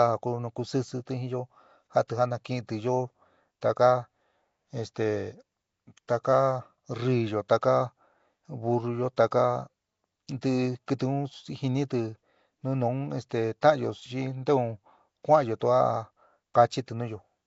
a ku kaku sisiti jinyo. jaati ja nakiinti yo, taka este takaa riyo taka burruyo, taka nti kiti un jiniti nu nuuun este taanyo xi nteu kuanyo tua kachiti nuyo.